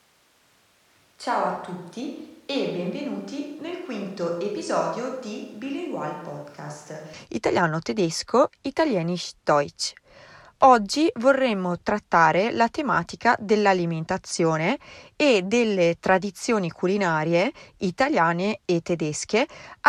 Ciao a tutti e benvenuti nel quinto episodio di Bilingual Podcast Italiano-Tedesco Italienisch Deutsch. Oggi vorremmo trattare la tematica dell'alimentazione e delle tradizioni culinarie italiane e tedesche,